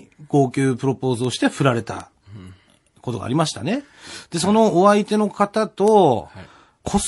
号泣プロポーズをして振られたことがありましたね。で、そのお相手の方と、こっ